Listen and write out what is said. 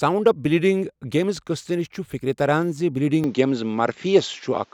sound of bleeding gums' قستہٕ نِش چھُ فکرِ تران زِ بلیڈنگ گمز مرفی یَس چھُ اکھ